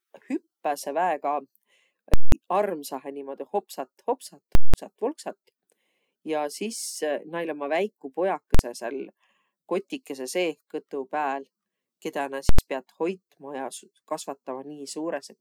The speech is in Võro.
hüppäseq väega armsahe niimoodu hopsat-hopsat, volksat-volksat. Ja sis näil ommaq väikuq pujakõsõq sääl kotikõsõ seeh kõtu pääl, kedä nä sis piät hoitma ja s- kasvatama nii suurõs, et